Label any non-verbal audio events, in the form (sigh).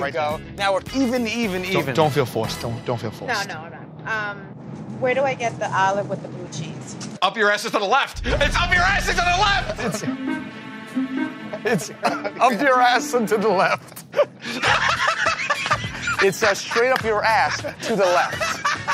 right go. Now we're even, even, even. Don't, don't, feel forced. Don't don't feel forced. No, no, no. Um, where do I get the olive with the blue cheese? Up your asses to the left. It's up your asses to the left. It's, it's up your ass and to the left. (laughs) it's uh, straight up your ass to the left